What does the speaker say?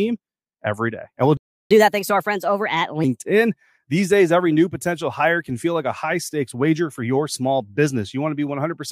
every day. And we'll do that thanks to our friends over at LinkedIn. These days, every new potential hire can feel like a high stakes wager for your small business. You want to be 100%